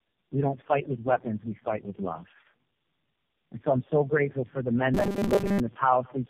We don't fight with weapons, we fight with love. And so I'm so grateful for the men that have been living in this house. We've